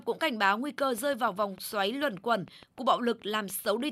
cũng cảnh báo nguy cơ rơi vào vòng xoáy luẩn quẩn của bạo lực làm xấu đi tình